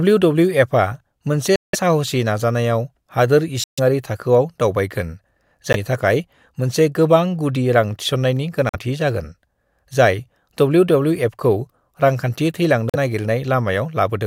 "डब्ल्यू.डब्ल्यू.एफा मोनसे साहसी नाजानायाव हादोर इसिङारि थाखोआव दावबायगोन जायनि थाखाय मोनसे गोबां गुदि रां थिसन्नायनि गोनांथि जागोन, जाय डब्ल्यू.डब्ल्यू.एफखौ रांखान्थि थैलांनो नागिरनाय लामायाव लाबोदोंमोन।"